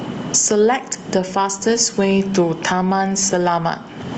Select The fastest Way to Taman Selamat